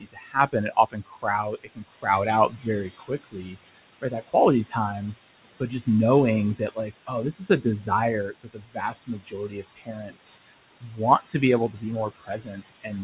needs to happen, it often crowd it can crowd out very quickly, right? That quality time. Yeah. But just knowing that, like, oh, this is a desire that the vast majority of parents want to be able to be more present and just